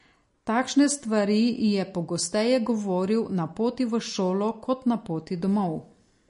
Takšne stvari ji je pogosteje govoril na poti v šolo kot na poti domov.